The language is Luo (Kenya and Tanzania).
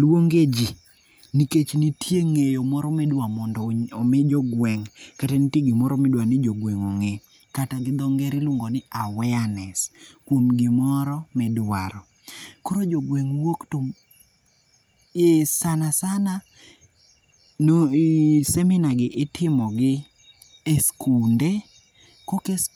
oluongie ji nikech nitie ng'eyo moro midwa mondo omi jogweng' kata nitie gimoro midwa ni jogweng' ong'e kata gi dho ngere iluongo ni awareness kuom gimoro midwaro. Koro jogweng' wuok to ee sana sana, seminar itimogi e sikunde kaok